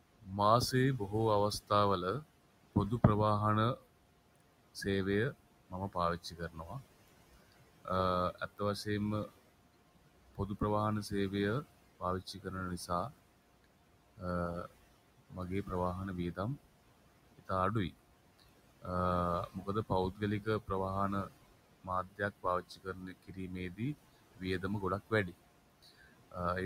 මාසයේ බොහෝ අවස්ථාවල පොදු ප්‍රවාහන සේවය මම පාවිච්චි කරනවා. ඇත්තවශයෙන්ම පොදු ප්‍රවාහන සේවය පාවිච්චි කරන නිසා මගී ප්‍රවාහන වියදම් ඉතා අඩුයි. මොකද පෞද්ගලික ප්‍රවාහන මාධ්‍යයක් පාවිච්චි කරන කිරීමේදී වියදම ගොඩක් වැඩියි.